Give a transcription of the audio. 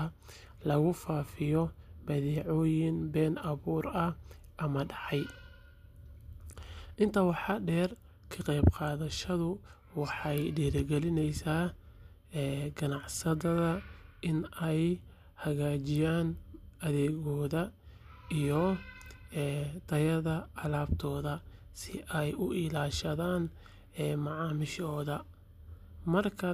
lagu faafiyo badeecooyinka been abuurka ah ama dhacay. Intaa waxaa dheer, ka qeybqaadashadaada waxay dhiirrigelisaa ganacsatada in ay hagaajiyaan adeegooda iyo tayada alaabtooda si ay u ilaashadaan macaamiishooda. Marka